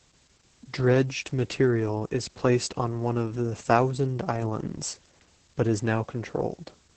Dredged material is placed on one of the Thousand Islands, but is now controlled.